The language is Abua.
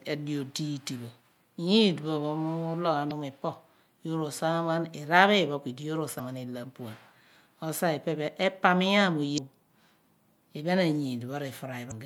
agedidi nyidi pho iphen kua raar di yoor rosaamghan ilo abuan osa ipe pḥo epam inyam mo ge i phen ayidipho i fire simagi